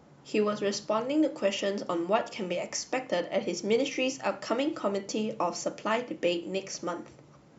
he was responding the questions on what can be expected at his ministry's upcoming Committee of Supply debate next month